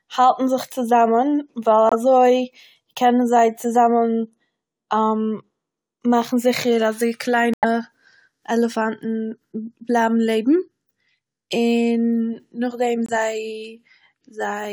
האלטן זיך צוזאמען ווייל אזוי קענען זיי צוזאמען – מאכן זיכער אז די קליינע עלעפאנטן בלייבן לעבן, און... נאכדעם זיי... זיי...